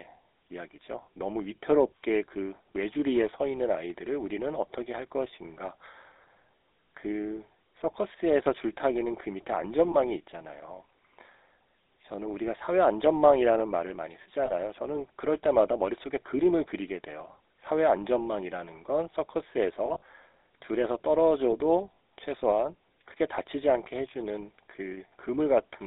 이야기죠. 너무 위태롭게 그 외주리에 서 있는 아이들을 우리는 어떻게 할 것인가. 그 서커스에서 줄타기는 그 밑에 안전망이 있잖아요. 저는 우리가 사회 안전망이라는 말을 많이 쓰잖아요. 저는 그럴 때마다 머릿속에 그림을 그리게 돼요. 사회 안전망이라는 건 서커스에서 줄에서 떨어져도 최소한 크게 다치지 않게 해주는 그 그물 같은